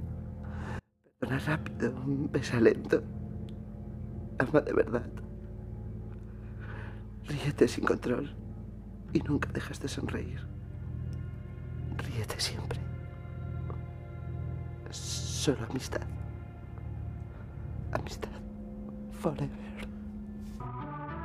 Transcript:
Perdona rápido, besa lento. Ama de verdad. Ríete sin control y nunca dejas de sonreír. Ríete siempre. Solo amistad. Amistad. Forever.